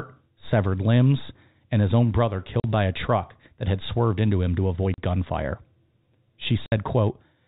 severed limbs, and his own brother killed by a truck that had swerved into him to avoid gunfire. She said, quote,